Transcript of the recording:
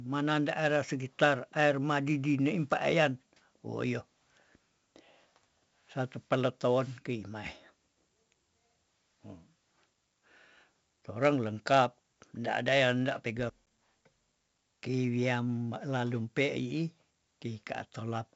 mananda era sigitar aermadidi neim paeyan woiyoh, satu peleton kei maeh torang lengkap nda da yang nda pengang. kei wiam malalumpe iih kei ka tolak